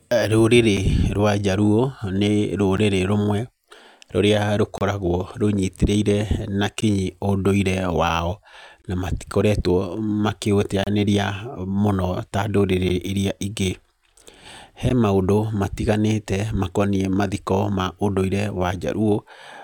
Rũrĩrĩ rwa Jaruo nĩ rũrĩrĩ rũmwe rũrĩa rũkoragwo rũnyitĩrĩire na kinyi ũndũire wao na matikoretwo makĩũteyanĩria mũno ta ndũrĩrĩ iria ingĩ. He maũndũ matiganĩte makoniĩ mathiko ma ũndũire wa jaruo